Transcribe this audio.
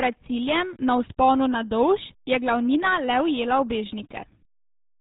pred ciljem, na vzponu na Dolž, je glavnina le ujela ubežnike.